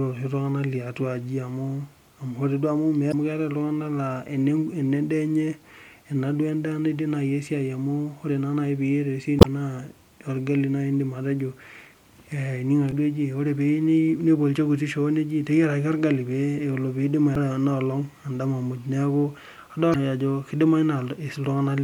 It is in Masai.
looloshi tunganak liatuaji amu ore duo amu meeta amu etii iltunganak laa ena duo endaa naaji naidim esiai amu ore naa naji pee iyata esiai na orgali naaji indim atejo ,amu ining naake eji ore pee ilo shoo nejia teyieraki orgali pee itum ataarare ena olong endama muj .Neeku keidimayu naa iltunganak